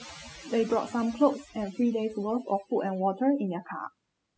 they brought some clothes and three days' worth of food and water in their car